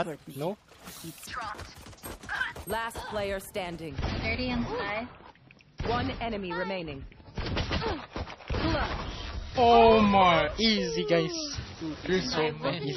What? No. Last player standing. 30 and 5. One enemy remaining. Oh my! Easy, guys. Dude, this so man.